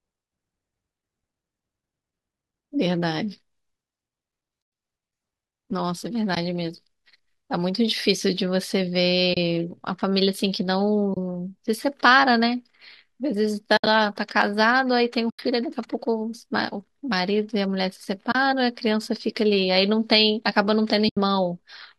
Verdade. Nossa, é verdade mesmo. Tá muito difícil de você ver a família assim que não se separa, né? Às vezes tá lá, tá casado, aí tem um filho, aí daqui a pouco os ma- o marido e a mulher se separam, a criança fica ali, aí não tem, acaba não tendo irmão.